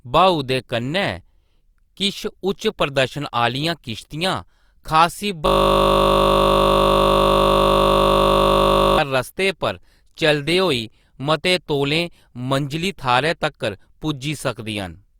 ब्हाऊ दे कन्नै, किश उच्च प्रदर्शन आह्‌‌‌लियां किश्तियां खासी रस्ते पर चलदे होई मते तौलें मंजली थाह्‌रै तक्कर पुज्जी सकदियां न।